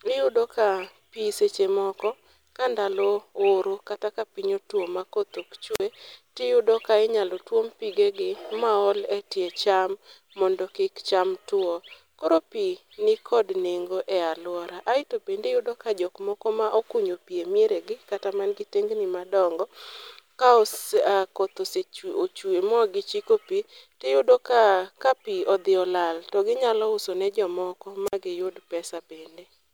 iyudo ka pi seche moko ka ndalo oro kata ka piny otwo makoth ok chwe, tiyudo ka inyalo tuom pigegi ma ol e tie cham mondo kik cham tuwo. koro pi nikod nengo e alwora. aeto bende iyudo ka jok moko ma okunyo pi e mieregi kata mnigi tengni madongo, ka koth osechwe magichiko pi, tiyudo ka pi odhi olal, to ginyalo uso ne jomoko ma giyud pesa bende.